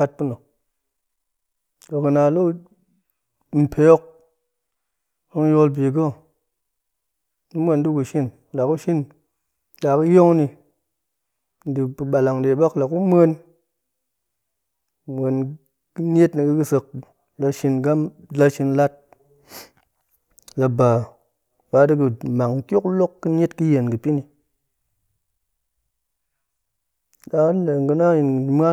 kat pa̱no to ga̱na pahok tong yol bi ga̱ gu muan degu shin la gu shin da ga̱ yong ni, de pa̱balang de bak la gu muan, muan ga̱ niet ni ga̱ga̱sek la shin gam la shin lat la ba badega̱ mang tioklok ga̱ niet ga̱yeni daɗe gana tong muan